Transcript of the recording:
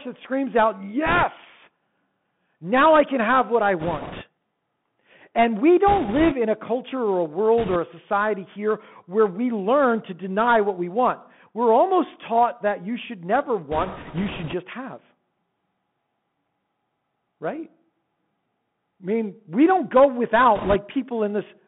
that screams out, Yes, now I can have what I want. And we don't live in a culture or a world or a society here where we learn to deny what we want. We're almost taught that you should never want, you should just have. Right? I mean, we don't go without like people in this